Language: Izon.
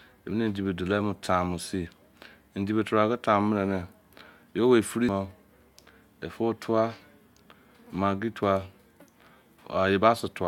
emene endi beh dulo tamu sin endi be tebra ke tamu muno reh yo one firi boh e fou tua maggi tua ayibasi tua